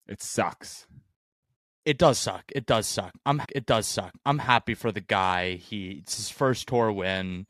It sucks it does suck. It does suck. I'm happy for the guy. He it's his first tour win,